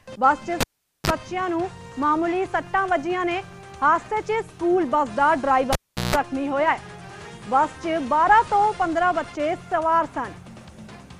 ਬੱਸ 'ਚ ਬੱਚਿਆਂ ਨੂੰ ਮਾਮੂਲੀ ਸੱਟਾਂ ਵੱਜੀਆਂ ਨੇ ਹਾਦਸੇ 'ਚ ਸਕੂਲ ਬੱਸ ਦਾ ਡਰਾਈਵਰ ਜ਼ਖਮੀ ਹੋਇਆ ਹੈ ਬੱਸ 'ਚ 12 ਤੋਂ 15 ਬੱਚੇ ਸਵਾਰ ਸਨ